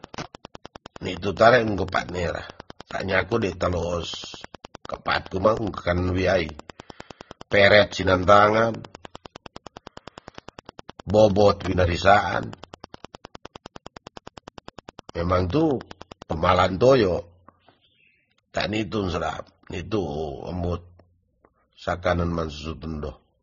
nitu tare ung kepat nera tanyaku de taloos kepat kuman kan wiai peret sinangdangan bobot winarisaan memang tu pemalan toyo tanitu sedap nitu embut sakanen ma sutendo